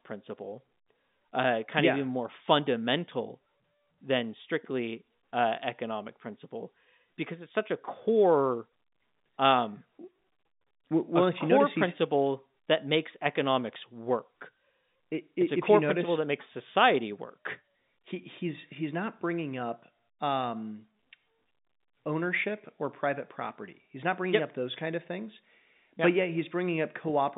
principle uh, kind yeah. of even more fundamental than strictly uh, economic principle because it's such a core um, well, a if you core notice principle that makes economics work. It, it's a core notice, principle that makes society work. He, he's he's not bringing up um, ownership or private property. He's not bringing yep. up those kind of things. But yet he's bringing up cooperation,